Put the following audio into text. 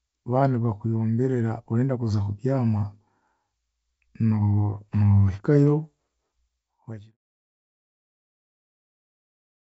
banibakuyomberera orenda kuza kubyama, noo- noohikayo bagira baraaza ebikuyomba